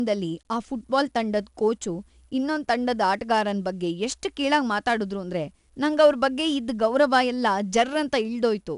‌ಆ ಫುಟ್ಬಾಲ್ ತಂಡದ್ ಕೋಚು ಇನ್ನೊಂದ್ ತಂಡದ್ ಆಟ್ಗಾರನ್ ಬಗ್ಗೆ ಎಷ್ಟ್ ಕೀಳಾಗ್‌ ಮಾತಾಡುದ್ರು ಅಂದ್ರೆ ನಂಗವ್ರ್‌ ಬಗ್ಗೆ ಇದ್ದ್‌ ಗೌರವ ಎಲ್ಲ ಜರ್ರಂತ ಇಳ್ದೋಯ್ತು.